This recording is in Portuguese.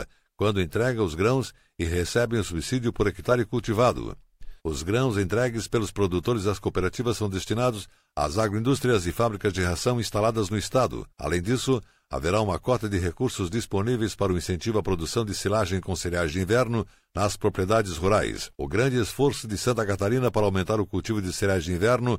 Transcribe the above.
quando entrega os grãos e recebem o subsídio por hectare cultivado. Os grãos entregues pelos produtores às cooperativas são destinados às agroindústrias e fábricas de ração instaladas no Estado. Além disso, haverá uma cota de recursos disponíveis para o incentivo à produção de silagem com cereais de inverno nas propriedades rurais. O grande esforço de Santa Catarina para aumentar o cultivo de cereais de inverno